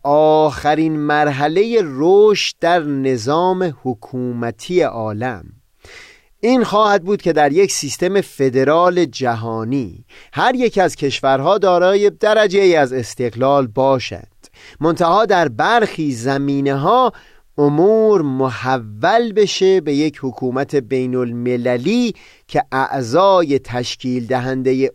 آخرین مرحله رشد در نظام حکومتی عالم این خواهد بود که در یک سیستم فدرال جهانی هر یک از کشورها دارای درجه ای از استقلال باشد منتها در برخی زمینه ها امور محول بشه به یک حکومت بین المللی که اعضای تشکیل دهنده